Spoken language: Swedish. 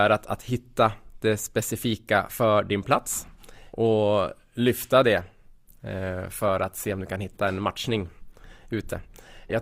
jag är att, att hitta det specifika för din plats och lyfta det eh, för att se om du kan hitta en matchning ute. Jag